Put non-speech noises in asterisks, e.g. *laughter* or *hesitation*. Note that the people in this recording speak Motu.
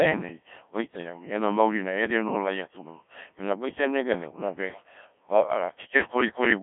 hanai, oitaiam iena mauri na ede enoho laia tomam. Bena boitaiam neganai, unabe, mau- *hesitation* keken korikori